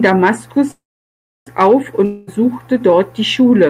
Damaskus auf und besuchte dort die Schule.